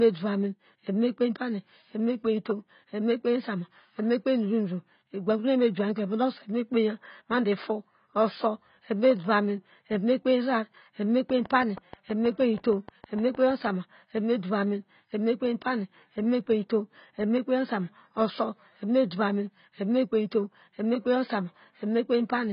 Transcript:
Evamedou amin, avame ikpei pani, eva me kpei samu eva me kpei inuvro inuvro egbakro nu eva me dou amika evon urso eva mikper ya madu ifor, urso eva medov amin eva me kpei ivara, eva mekpei pani eva mekpei itow, eva me kpei osama, ava medov amin eva mekpei